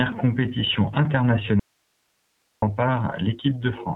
compétition internationale prend part l'équipe de